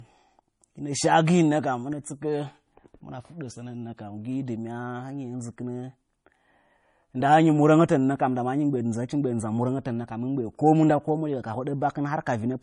Hɨmɨna shə gɨi nə kam hɨmɨna fuɗɗə sənə. Gɨi dɨmya'a hɨnyi inzɨkɨtə nda hɨnyi murangotən nə kam ndama hɨchi mɨ mgbəə dɨ nza murəngətə ndama mɨ mgbəə ko ku nda ko mu ka hoɗə bakɨn nda vinə